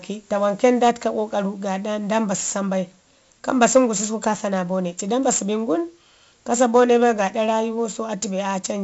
maaki, tawanke nda təka ƙoƙaru gaaɗa nda basu sam bai. Ka mbasən gususku kasa naa boone ci da mbasu bin gum ka sa boonebai gaaɗo rayumau so atu be aa canji